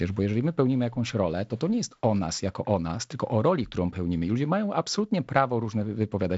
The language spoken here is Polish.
bo jeżeli my pełnimy jakąś rolę, to to nie jest o nas jako o nas, tylko o roli, którą pełnimy. I ludzie mają absolutnie prawo różne wypowiadać